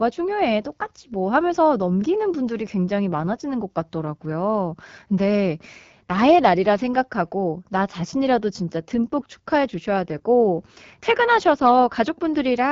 중요해. 똑같지 뭐 하면서 넘기는 분들이 굉장히 많아지는 것 같더라고요. 근데 나의 날이라 생각하고 나 자신이라도 진짜 듬뿍 축하해 주셔야 되고 퇴근하셔서 가족분들이랑